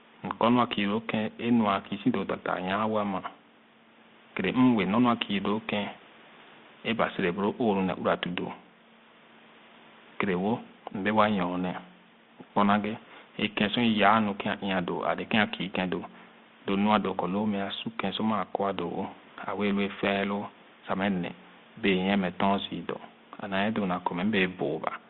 m kɔ nu akii ken é nu a küsi doo taataa nyawo ama kere m wɛɛ nor nu a kü loo ken aba sère boro o’nu and uura nu doo kere wo in bee wa nyonee i kɔ naghe é ken sor i yaa nu ken nya doo lo nɔa doo kɔ loo mɛ a sur kan sor maa kɔa doo wo and a wɛɛ lu efɛɛ loo sa mɛ ne benyie mɛ dɔn zü dɔ a maa doo na kɔ m bee booga